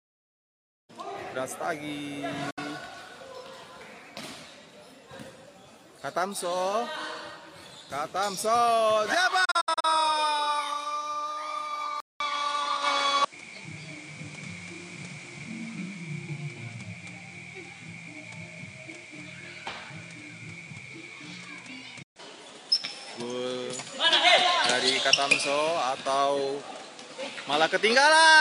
das lagi Katamso. Katamso. Siapa? Gol dari Katamso atau malah ketinggalan.